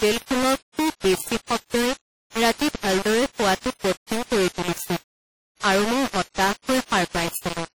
হোটেলখনৰ খুব বেছি শব্দই ৰাতি ভালদৰে শুৱাটো কঠিন কৰি তুলিছিল আৰু মই হতাশ হৈ সাৰ পাইছিলো।